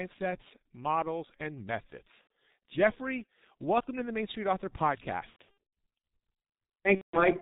mindsets, models, and methods. Jeffrey, welcome to the Main Street Author Podcast. Thank Mike.